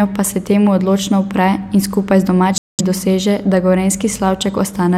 pa se temu odločno upre in skupaj z domačini doseže, da gorenjski slavček ostane